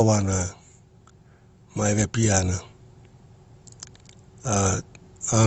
waana mave piaana aonai